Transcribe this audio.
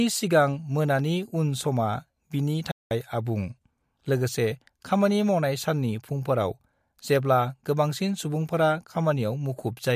सिगां मोनानि उन समा बिनि थाखाय आबुं, लोगोसे खामानि मावनाय साननि फुंफोराव जेब्ला गोबांसिन सुबुंफोरा खामानियाव मुखुब